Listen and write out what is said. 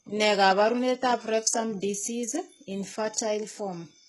Ne kaabarunetap Refsum disease, infantile form?